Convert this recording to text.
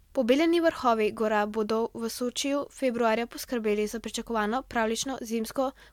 Pobeljeni vrhovi gora bodo v Sočiju februarja poskrbeli za pričakovano pravljično zimsko